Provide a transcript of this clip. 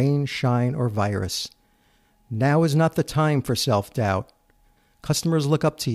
rain, shine, or virus. Now is not the time for self doubt. Customers look up to